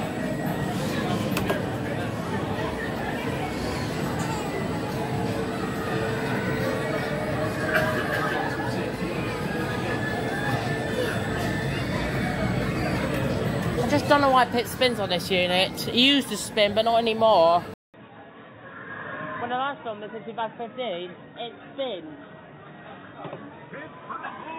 just don't know why Pip spins on this unit. He used to spin, but not anymore. When I last filmed this in 2015, it spinned.